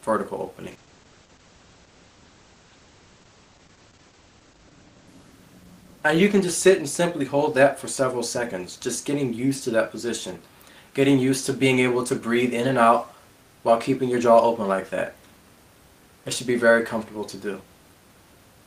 vertical opening. And you can just sit and simply hold that for several seconds, just getting used to that position, getting used to being able to breathe in and out while keeping your jaw open like that. It should be very comfortable to do.